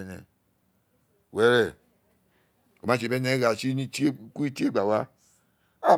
fenefene were oma tsi bi ene gha tsi ni tie gba wa aa